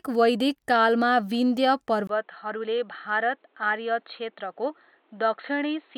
वैदिक कालमा, विन्ध्य पर्वतहरूले भारत आर्य क्षेत्रको दक्षिणी